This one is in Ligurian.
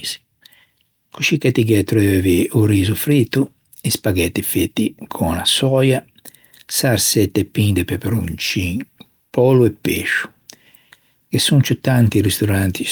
Coscì che ti ghe treuvi o riso frito, i spaghetti fæti con a sòia, sarsette pin de peperoncin, pollo e pescio. Ghe son ciù tanti ristoranti